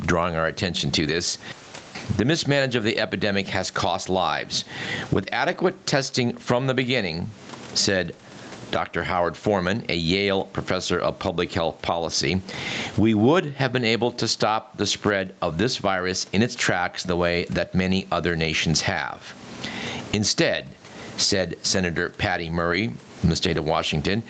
drawing our attention to this. The mismanagement of the epidemic has cost lives. With adequate testing from the beginning, said Dr. Howard Forman, a Yale professor of public health policy, we would have been able to stop the spread of this virus in its tracks the way that many other nations have. Instead, said Senator Patty Murray from the state of Washington,